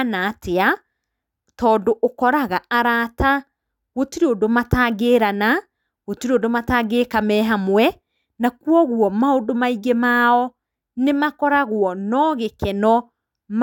atĩa, tondũ ũkoraga arata gũtĩrĩ ũndũ matangĩrana, gũtirĩ ũndũ matangĩka me hamwe, na kũguo maũndũ maingĩ mao nĩ makoragwo no gĩkeno